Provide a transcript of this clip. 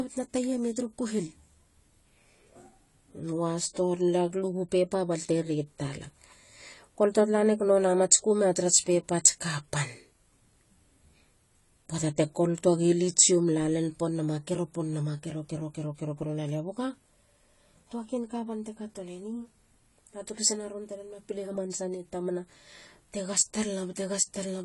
batena tayamia turu kuhil muahas ton lugu pepa bete rit talag. koloto talaneg nonna mats kuma tarats pepa tsi kapan. Puata te koloto gi lia tsiom. lalel pon nama. kero pon nama. paipalan tua puata. Boka! Tua ken ka ban te kato neni. ha topisana ron te lanama. pile hamansana nei tamana. bate gas